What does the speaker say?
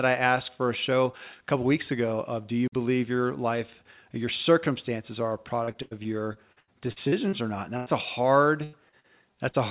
I asked for a show a couple weeks ago of do you believe your life, your circumstances are a product of your decisions or not? And that's a hard that's a